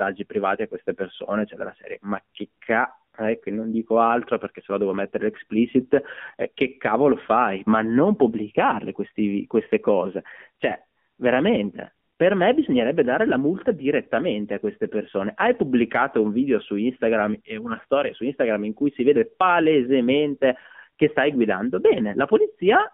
privati a queste persone, cioè della serie, ma che ca... Ecco, non dico altro perché se no devo mettere l'explicit, eh, che cavolo fai? Ma non pubblicarle questi, queste cose. Cioè, veramente, per me bisognerebbe dare la multa direttamente a queste persone. Hai pubblicato un video su Instagram e una storia su Instagram in cui si vede palesemente che stai guidando. Bene, la polizia